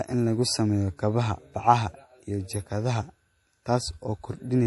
in lagu sameeyo kabaha, bacaha, iyo jaakadaha, taas oo kordhinaysa